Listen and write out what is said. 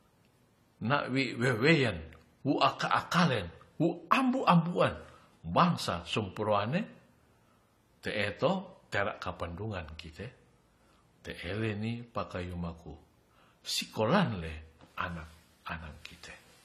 ne'wi weweyan wu'aka akalen wu'ambu-ambuan bangsa semporuwane te'eto tera kapondungan kite te'eleni pakayu maku sikolan le anak-anak kite